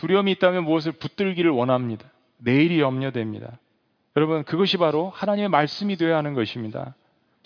두려움이 있다면 무엇을 붙들기를 원합니다. 내일이 염려됩니다. 여러분, 그것이 바로 하나님의 말씀이 되어야 하는 것입니다.